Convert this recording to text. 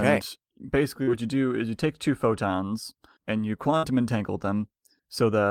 okay. basically, what you do is you take two photons and you quantum entangle them so that